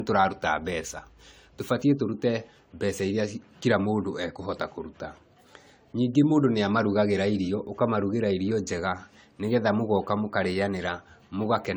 nĩ tũraruta mbeca, tũbatiĩ tũrute mbeca iria kira mũndũ ekũhota kũruta. Nyingĩ mũndũ nĩamarugagĩra irio, ũkamarugĩra irio njega nĩgetha mũgoka mũkarĩanĩra mũgakenanĩra